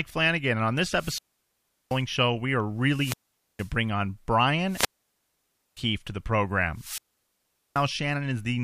Flanagan, and on this Show, we are really bring on Brian O'Keefe to the program. Shannon is the